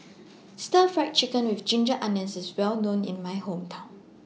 Stir Fried Chicken with Ginger Onions IS Well known in My Hometown